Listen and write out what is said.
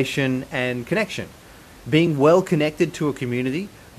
and connection. Being well connected to a community